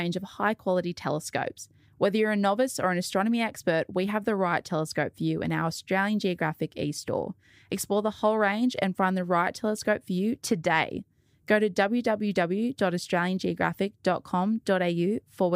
range of high quality telescopes. Whether you're a novice or an astronomy expert, we have the right telescope for you in our Australian Geographic e store. Explore the whole range and find the right telescope for you today. Go to www.australiangeographic.com.au forward